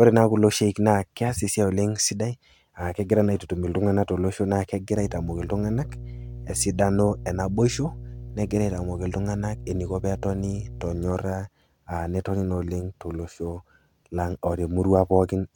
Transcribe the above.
Kore naa kulo sheikh naa keas esiai oleng' sidai, aa kegira naa aitutum iltung'ana tolosho naa kegira aitamok iltung'ana esidano e naboisho, negira aitamok iltung'ana eneiko pee etoni tolnyora, netoni naa oleng' tolosho lang' o temurua pooki